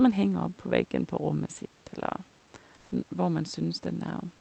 man henger opp på veggen på rommet sitt eller n hvor man synes den er